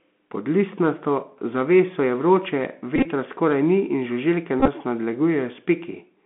Pod listnato zaveso je vroče, vetra skoraj ni in žuželke nas nadlegujejo s piki.